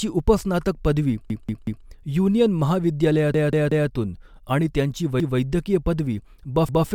उपस्नातक पदवी युनियन महाविद्यालयातून आणि त्यांची वैद्यकीय पदवी बफेलो